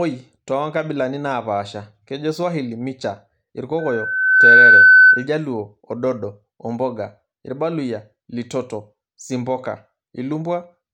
too nkabilani naapasha:kejo swahili; micha, irkokoyo;T erere, iljaluo; Ododo/Omboga ,irbaluyia; Litoto,/Tsimboka, ilumpwa;